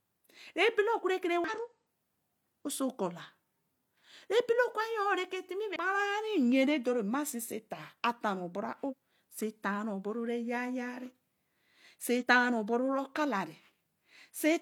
re bela oka re ke re wai ru. oso gola rebela ko yon re kā tima kperan-ri yen osa taī. atan ru bōo ra ō sīe tan obōō re yāāyāāi. se tan ra obōō ru kala re. seī